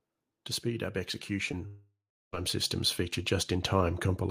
To speed up execution, runtime systems feature just-in-time compilation